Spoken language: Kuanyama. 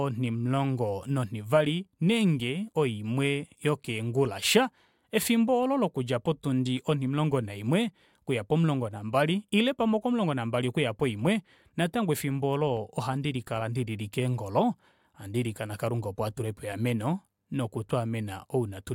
onimulongo nonivali nenge poimwe yokeengulasha efimbo olo lokudja potundi onimulongo naimwe okuya pomulongo nambali ile pamwe opomulongo nambali okuya poimwe natango efimbo oolo ondili kala ndilili keengolo handiilikanga kalunga opo atulepo eameno noku twaamena ouna tuli